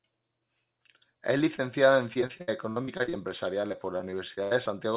Es licenciada en Ciencias Económicas y Empresariales por la Universidad de Santiago